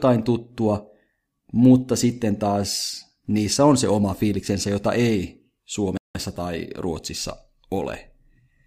jotain tuttua, mutta sitten taas niissä on se oma fiiliksensä, jota ei Suomessa tai Ruotsissa ole.